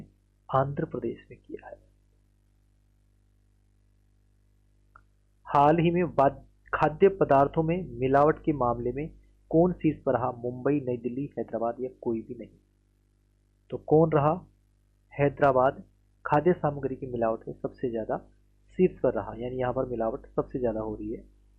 आंध्र प्रदेश में किया है हाल ही में खाद्य पदार्थों में मिलावट के मामले में कौन सीट पर रहा मुंबई नई दिल्ली हैदराबाद या कोई भी नहीं तो कौन रहा हैदराबाद खाद्य सामग्री की मिलावट में सबसे ज़्यादा सीट पर रहा यानी यहाँ पर मिलावट सबसे ज़्यादा हो रही है